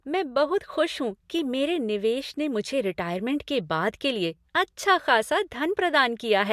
मैं बहुत खुश हूँ कि मेरे निवेश ने मुझे रिटायरमेंट के बाद के लिए अच्छा खासा धन प्रदान किया